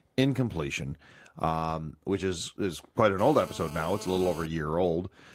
Incompletion, um, which is, is quite an old episode now. It's a little over a year old.